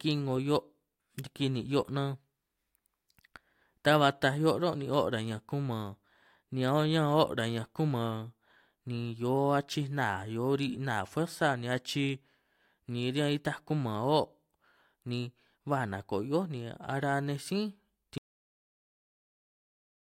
'ngo hio' riki nin' hio' nan ta ba taaj hio' ro', ni o' ra'ñanj kuman ni ñan o' ra'ñanj kuman ni hio achij nna hio ri' nna fuersa, ni achi ni riñan nitaj kuman oo' ni ba nako hio'ó ni araj nej sí